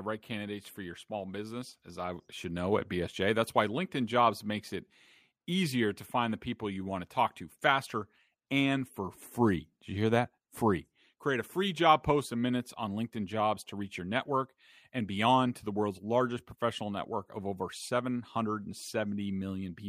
right candidates for your small business, as I should know at BSJ. That's why LinkedIn Jobs makes it easier to find the people you want to talk to faster and for free. Did you hear that? Free. Create a free job post in minutes on LinkedIn jobs to reach your network and beyond to the world's largest professional network of over 770 million